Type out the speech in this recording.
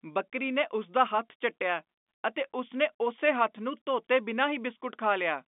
ਬੱਕਰੀ ਨੇ ਉਸ ਦਾ ਹੱਥ ਚੱਟਿਆ, ਅਤੇ ਉਸ ਨੇ ਉਸੇ ਹੱਥ ਨੂੰ ਧੋਤੇ ਬਿਨਾਂ ਹੀ ਬਿਸਕੁਟ ਖਾ ਲਿਆ।